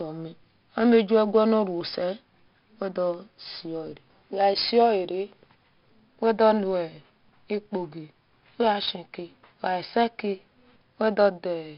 ohma ojavajniuse uledose weseara wedomekogi